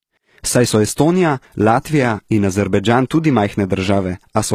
Saj so Estonija, Latvija in Azerbajdžan tudi majhne države, a